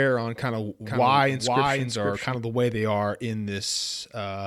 air on kind of why inscriptions are kind of the way they are in this uh,